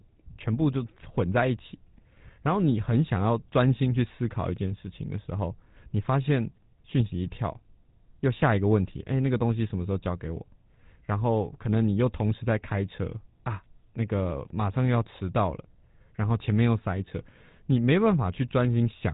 全部就混在一起。然后你很想要专心去思考一件事情的时候，你发现讯息一跳，又下一个问题，哎，那个东西什么时候交给我？然后可能你又同时在开车啊，那个马上又要迟到了，然后前面又塞车，你没办法去专心想